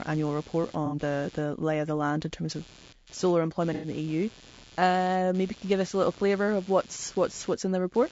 annual report on the the lay of the land in terms of solar employment the EU. Uh, maybe you could give us a little flavour of what's what's what's in the report.